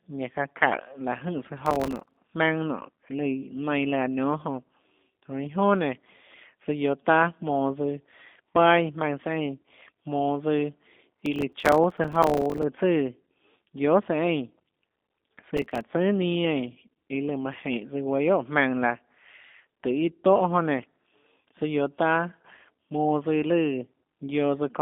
ñanã çaã çaùhå láhå jønè søã jouã nonê jmaønâ nonê lùã nainã lùã aã niónâ jonã jonã iâ jonà nénå søã guioå taâ jmonås tsøã paâ iã jmaønâ søã eínã jmonå tsøã iã lùã choúâ tsøã jouã iã lùã tsùã guiohà søã eínã søã çáhå tsùnà ninâ eínã iã lùã manã jeínhå guéâ guiohà óå jmaønã laã tùhå iâ tóhã jonã nénã søã guioå taâ jmonå tsøã lùã guioå tsøã çounã mønã çoà çiónhå søã jouã dehâ